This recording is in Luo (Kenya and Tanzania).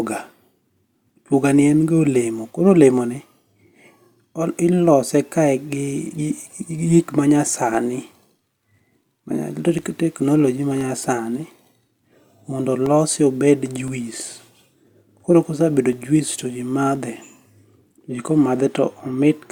Ochuoga ni en ga olemo, koro olemoni ilose kae gi gik ma nyasani technology ma nyasani mondo olose obed juice. Koro kosebedo juice to ji madhe. Ji komadhe to, komadhe